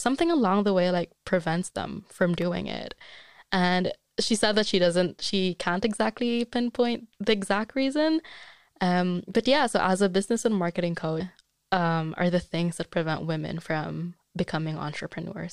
something along the way like prevents them from doing it. And she said that she doesn't she can't exactly pinpoint the exact reason. Um, but yeah, so as a business and marketing coach, um, are the things that prevent women from becoming entrepreneurs?